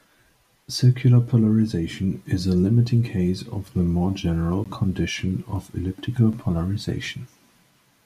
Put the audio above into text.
Circular polarization is a limiting case of the more general condition of elliptical polarization.